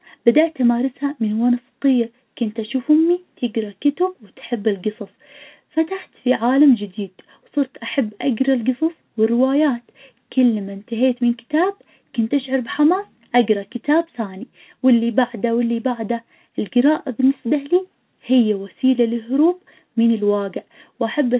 بدأت أمارسها من وأنا صغير كنت اشوف أمي تقرا الكتب وتحب القصص, فتحت لي عالم جديد, صرت أحب أقرا القصص والروايات, كل ما انتهيت من كتاب, كنت أشعر بحماس أقرأ كتاب ثاني, واللي بعده, واللي بعده, القراءة بالنسبة لي, هي وسيلة للهروب من الواقع, و أحب